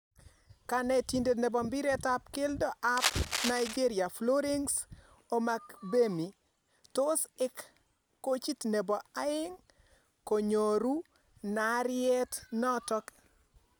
Kanetindet nebo mpiret ap keldo ap nigeria, Florence Omagbemi, tos eek koochit nebo aeng' konyooru naaryeet nootok